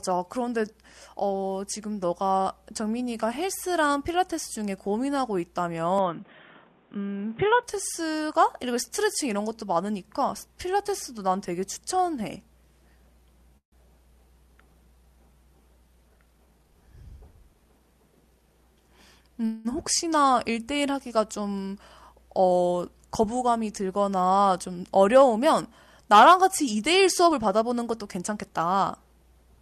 맞아. 그런데 어, 지금 너가 정민이가 헬스랑 필라테스 중에 고민하고 있다면 음, 필라테스가 이렇게 스트레칭 이런 것도 많으니까 필라테스도 난 되게 추천해. 음, 혹시나 1대1 하기가 좀, 어, 거부감이 들거나 좀 어려우면 나랑 같이 2대1 수업을 받아보는 것도 괜찮겠다.